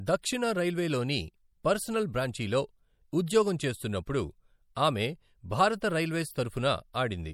దక్షిణ రైల్వేలోని పర్సనల్ బ్రాంచిలో ఉద్యోగం చేస్తున్నప్పుడు ఆమె భారత రైల్వేస్ తరపున ఆడింది.